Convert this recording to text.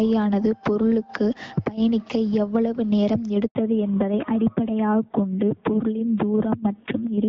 அலையானது பொருளுக்குப் பயணிக்க எவ்வளவு நேரம் எடுத்தது என்பதை அடிப்படையாகக் கொண்டு பொருளின் தூரம் மற்றும்